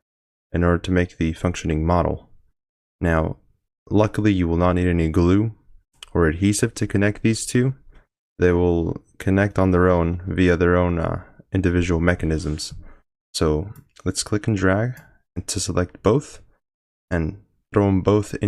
in order to make the functioning model. Now, luckily you will not need any glue or adhesive to connect these two. They will connect on their own via their own uh, individual mechanisms. So let's click and drag to select both and throw them both